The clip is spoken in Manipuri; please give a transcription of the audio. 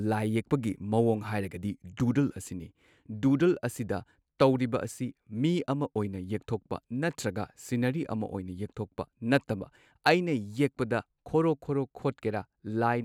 ꯂꯥꯏ ꯌꯦꯛꯄꯒꯤ ꯃꯑꯣꯡ ꯍꯥꯏꯔꯒꯗꯤ ꯗꯨꯗꯜ ꯑꯁꯤꯗ꯫ ꯗꯨꯗꯜꯁꯤꯗ ꯇꯧꯔꯤꯕ ꯑꯁꯤ ꯃꯤ ꯑꯃ ꯑꯣꯏꯅ ꯌꯦꯛꯊꯣꯛꯄ ꯅꯠꯇ꯭ꯔꯒ ꯁꯤꯟꯅꯔꯤ ꯑꯃ ꯑꯣꯏꯅ ꯌꯦꯛꯊꯣꯛꯄ ꯅꯠꯇꯕ ꯑꯩꯅ ꯌꯦꯛꯄꯗ ꯈꯣꯔꯣ ꯈꯣꯔꯣ ꯈꯣꯠꯀꯦꯔ ꯂꯥꯏꯟ